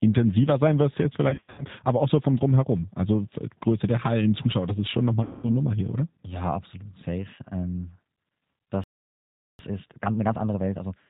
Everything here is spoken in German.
intensiver sein, wirst du jetzt vielleicht sagen, aber auch so vom Drumherum. Also Größe der Hallen, Zuschauer, das ist schon nochmal Nummer hier, oder? Ja, absolut safe. Ähm, das ist eine ganz andere Welt. Also